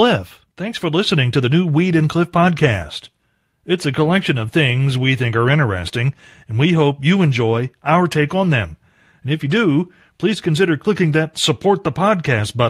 Cliff. Thanks for listening to the new Weed and Cliff podcast. It's a collection of things we think are interesting, and we hope you enjoy our take on them. And if you do, please consider clicking that support the podcast